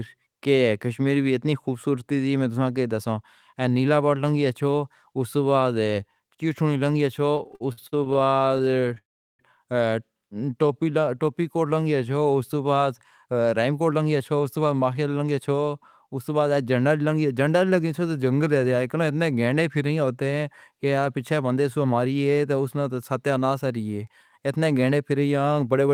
دے کشمیر وی اِتنی خوبصورت سی۔ میں تو آئیکے دساں، نیلا باڈی لگی چھو۔ اُس وخت دی لنگی چھو۔ اُس دے بعد ٹوپی، ٹوپی کوٹ لگی چھو۔ اُس دے بعد ریم کوٹ لگی چھو۔ اُس دے بعد باقی لگے چھو۔ اُس دے بعد جھنڈا جھنڈا۔ لگی جنگل۔ اِتنے گینڈے پھر نہیں ہوندے کیا؟ پیچھے بندے سو ماریے تو اُس نے ستیاناش آ رہی اے۔ اِتنے گینڈے پھر یا وڈے